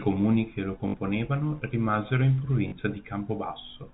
comuni che lo componevano rimasero in provincia di Campobasso.